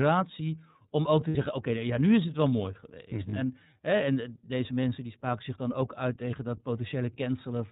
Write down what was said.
inspiratie om ook te zeggen, oké, ja, nu is het wel mooi geweest. Mhm. en, hè, en deze mensen die spraken zich dan ook uit tegen dat potentiële cancelen